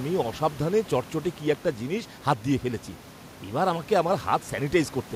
আমি অসাবধানে চটচটে কী একটা জিনিসে হাত দিয়ে ফেলেছি। এবার আমাকে আমার হাত স্যানিটাইজ করতে